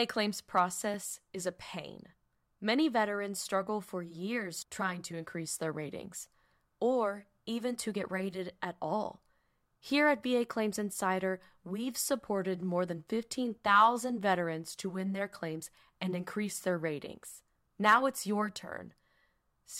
claims process is a pain. Many veterans struggle for years trying to increase their ratings, or even to get rated at all. Here at VA Claims Insider, we've supported more than 15,000 veterans to win their claims and increase their ratings. Now it's your turn.